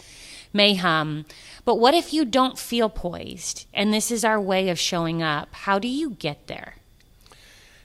mayhem. But what if you don't feel poised, and this is our way of showing up? How do you get there?